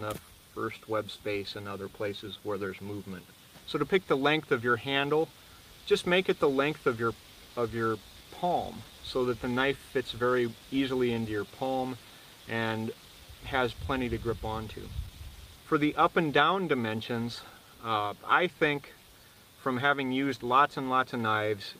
the first web space and other places where there's movement. So to pick the length of your handle, just make it the length of your of your palm so that the knife fits very easily into your palm and has plenty to grip onto. For the up and down dimensions, uh, I think from having used lots and lots of knives